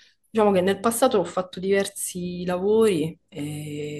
Diciamo che nel passato ho fatto diversi lavori, eh,